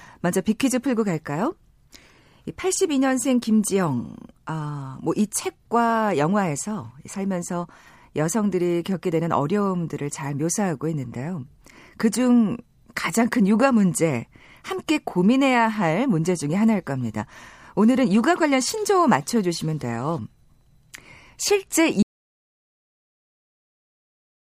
먼저 빅퀴즈 풀고 갈까요? 82년생 김지영, 아, 뭐 이 책과 영화에서 살면서 여성들이 겪게 되는 어려움들을 잘 묘사하고 있는데요. 그 중 가장 큰 육아 문제, 함께 고민해야 할 문제 중의 하나일 겁니다. 오늘은 육아 관련 신조어 맞춰주시면 돼요. 실제